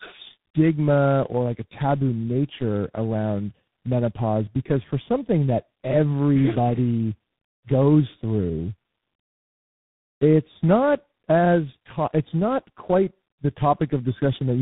stigma or like a taboo nature around menopause because for something that everybody goes through it's not as to- it's not quite the topic of discussion that you